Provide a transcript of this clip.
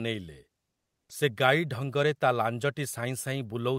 ଅନେଇଲେ, ସେ ଗାଈ ଢଙ୍ଗରେ ତା ଲାଞ୍ଜଟି ସାଇଁସାଇଁ